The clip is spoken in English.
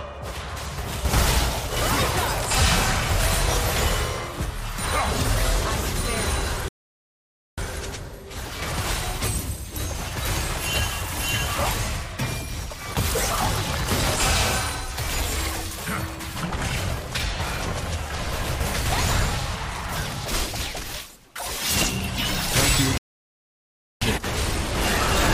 question.